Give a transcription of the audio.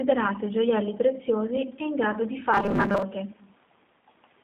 considerate gioielli preziosi e in grado di fare una dote.